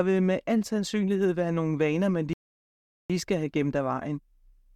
vil med al sandsynlighed være nogle vaner, man lige skal have gemt af vejen.